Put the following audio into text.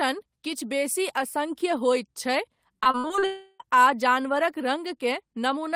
किछु बेसी असंख्य होइत छै आ मूल आ जानवरक रङ्ग के नमूना